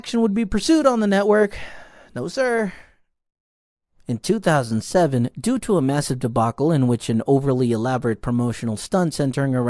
action would be pursued on the network. No, sir. In 2007, due to a massive debacle in which an overly elaborate promotional stunt centering